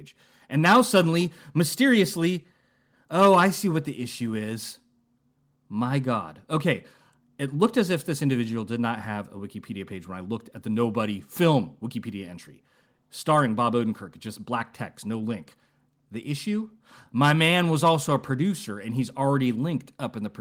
And now suddenly, mysteriously, Oh, I see what the issue is. My God. Okay. It looked as if this individual did not have a Wikipedia page when I looked at the Nobody film Wikipedia entry. Starring Bob Odenkirk, just black text, no link. The issue? My man was also a producer, and he's already linked up in the